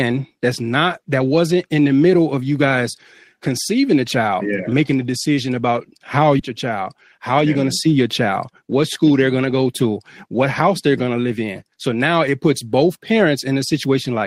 that's not that wasn't in the middle of you guys conceiving the child yeah. making the decision about how you're your child how you're yeah. going to see your child what school they're going to go to what house they're going to live in so now it puts both parents in a situation like